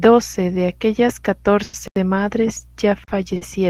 Doce de aquellas catorce madres ya fallecieron.